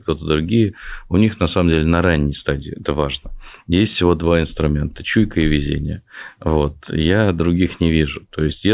кто-то другие, у них на самом деле на ранней стадии, это важно. Есть всего два инструмента, чуйка и везение. Вот. Я других не вижу. То есть,